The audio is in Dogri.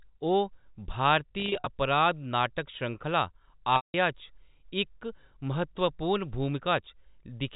ओह्‌‌ भारती अपराध नाटक श्रृंखला, 'आर्या' च इक महत्वपूर्ण भूमका च